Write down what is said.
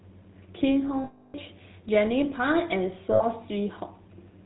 Kwek Hong Pitch Jernnine Pang and Saw Swee Hock